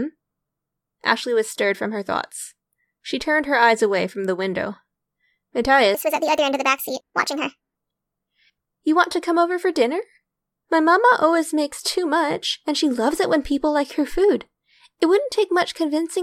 Ashley was stirred from her thoughts. She turned her eyes away from the window. Matthias was at the other end of the back seat, watching her. You want to come over for dinner? My mamma always makes too much, and she loves it when people like her food. It wouldn't take much convincing